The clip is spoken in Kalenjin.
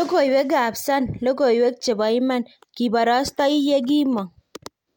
Logoiwek ab Sun; logoiwek chebo iman kibarastai yekimong'